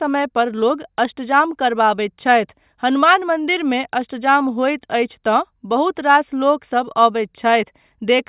समय पर लोग अष्टजाम करबाबैत छथि, हनुमान मन्दिरमे अष्टजाम होइत अछि तँ बहुत रास लोकसब अबैत छथि, देखैत